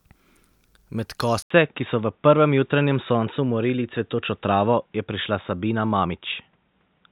Med kosce, ki so v prvem jutranjem soncu morili cvetočo travo, je prišla Sabina Mamić.